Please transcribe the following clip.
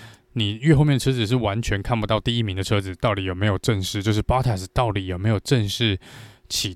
你越后面车子是完全看不到第一名的车子到底有没有正式，就是 Bottas 到底有没有正式启